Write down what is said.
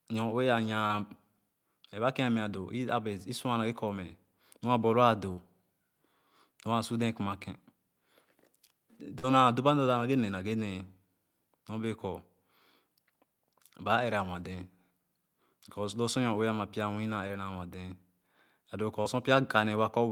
nooue ayaah ereba kẽmeadõõ i- abee isuan kurmee nua a borloo adõõ nor a su dẽẽ kumage dorna adoba nu o dap nage nee norbee loo sw noo- ue ama pya mmii naa egerna a wan dẽẽ sa doo kor sor pya kanee wakorue